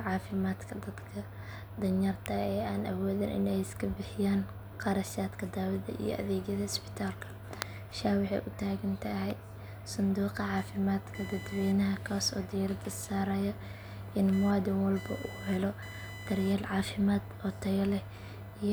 caafimaadka dadka danyarta ah ee aan awoodin in ay iska bixiyaan kharashaadka daawada iyo adeegyada isbitaalka. SHA waxay u taagan tahay sanduuqa caafimaadka dadweynaha kaas oo diiradda saaraya in muwaadin walba uu helo daryeel caafimaad oo tayo leh